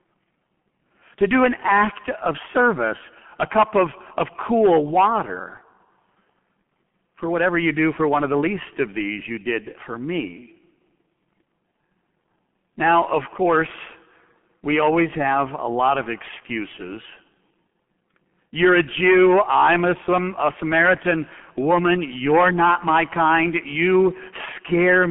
to do an act of service, a cup of, of cool water. For whatever you do for one of the least of these, you did for me. Now, of course, we always have a lot of excuses. You're a Jew, I'm a, Sam- a Samaritan woman, you're not my kind, you scare